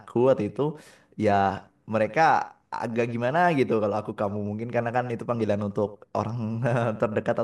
aku waktu itu ya mereka agak gimana gitu kalau aku kamu mungkin karena kan itu panggilan untuk orang eh, terdekat